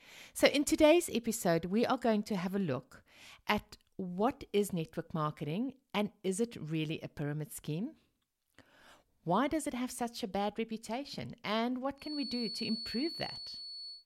So, in today's episode, we are going to have a look at what is network marketing and is it really a pyramid scheme? Why does it have such a bad reputation? And what can we do to improve that?